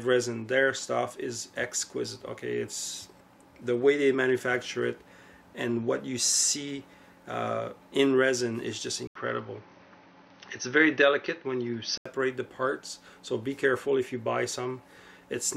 resin. Their stuff is exquisite. Okay, it's the way they manufacture it and what you see uh, in resin is just incredible. It's very delicate when you separate the parts, so be careful if you buy some. It's